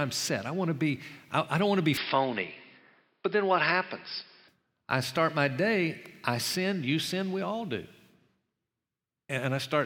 I'm set. I want to be, I, I don't want to be phony. But then what happens? I start my day, I sin, you sin, we all do. And I start,